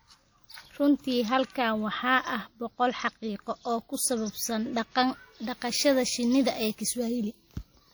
Runtii, halkan waxaa ah boqol xaqiiqo oo ku saabsan dhaqashada shinnida ee Kiswahili: